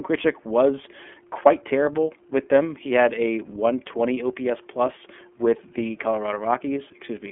Grichuk was quite terrible with them. He had a 120 OPS plus with the Colorado Rockies. Excuse me.